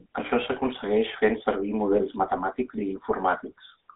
això s'aconsegueix fent servir models matemàtics i informàtics.